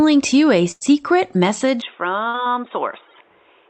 to you a secret message from Source. And